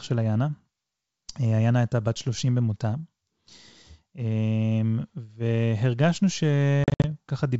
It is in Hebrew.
של איינה. אה, איינה הייתה בת 30 במותה. אמ, והרגשנו שככה